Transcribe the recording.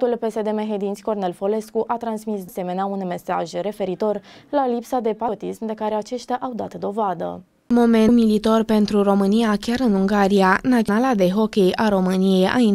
PSD Mehedinți Cornel Folescu a transmis de asemenea un mesaj referitor la lipsa de patriotism de care aceștia au dat dovadă. Moment umilitor pentru România chiar în Ungaria. Naționala de hockey a României a